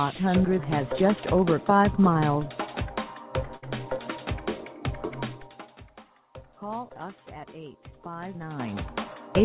Tundra has just over 5 miles Call us at